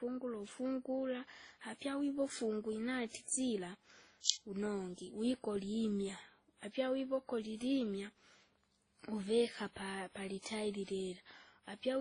ufunguru ufungura, apia wivo ufungue inati sila unongi wikolimwa. Apyawivo ukolile imwa, uvika pa- palitairi lila, apyawivo